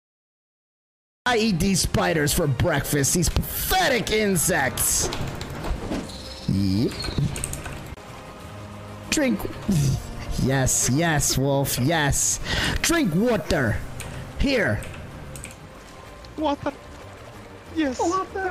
I eat these spiders for breakfast, these pathetic insects. Yep. Drink. yes, yes, Wolf, yes. Drink water. Here. Water. Yes. Water.